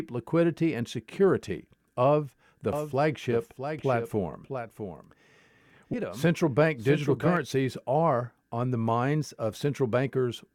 liquidity and security of the flagship platform. central bank digital currencies are on the minds of central bankers